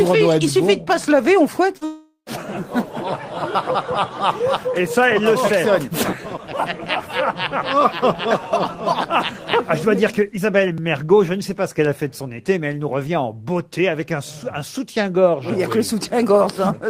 suffit, doit être il suffit de pas se laver, on fouette. Hein. Et ça, elle le sait. Ah, je dois dire que Isabelle Mergot, je ne sais pas ce qu'elle a fait de son été, mais elle nous revient en beauté avec un, soutien-gorge. Il n'y a que le soutien-gorge. je hein.